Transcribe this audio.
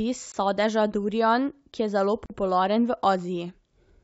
opis sadeža durian, ki je zelo popularen v Aziji.